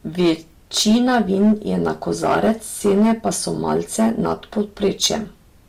Večina vin je na kozarec, cene pa so malce nad povprečjem.